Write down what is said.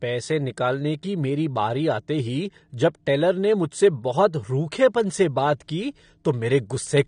पैसे निकालने की मेरी बारी आते ही जब टेलर ने मुझसे बहुत रूखेपन से बात की तो मेरे गुस्से